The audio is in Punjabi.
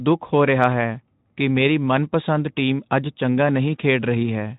ਦੁਖ ਹੋ ਰਿਹਾ ਹੈ ਕਿ ਮੇਰੀ ਮਨਪਸੰਦ ਟੀਮ ਅੱਜ ਚੰਗਾ ਨਹੀਂ ਖੇਡ ਰਹੀ ਹੈ।